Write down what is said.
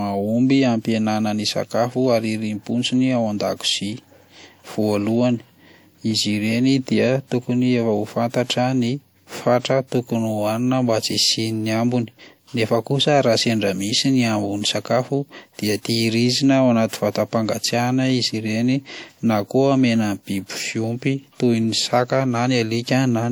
mahomby hampihenana ny sakafo ariariam-potsiny ao an-dakozia: voalohany, izy ireny dia tokony efa ho fantatra ny fatra tokony hohanina mba tsy hisian'ny ambiny, nefa kosa raha sendra misy ny ambin'ny sakafo de tehirizina ao anaty vatam-pangatsiahana izy ireny na koa omena ny biby fiompy toy ny saka na ny alika na